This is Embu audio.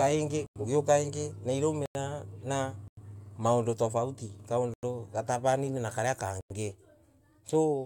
ingi, gugioka ingi na iraumira na maundu tofauti kaundu gataranene na karia kangi